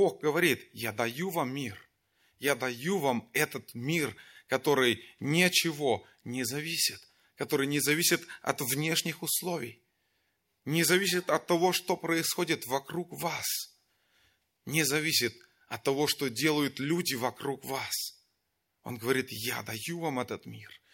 говорит, я даю вам мир. Я даю вам этот мир, который ничего не зависит, который не зависит от внешних условий, не зависит от того, что происходит вокруг вас, не зависит от того, что делают люди вокруг вас. Он говорит, я даю вам этот мир,